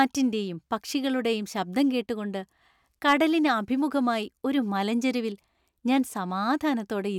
കാറ്റിന്‍റെയും പക്ഷികളുടെയും ശബ്ദം കേട്ടുകൊണ്ട് കടലിന് അഭിമുഖമായി ഒരു മലഞ്ചെരുവിൽ ഞാൻ സമാധാനത്തോടെ